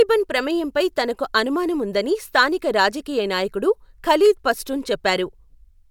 Taliban ప్రమేయంపై తనకు అనుమానం ఉందని స్థానిక రాజకీయ నాయకుడు ఖలీద్ పష్టున్ చెప్పారు.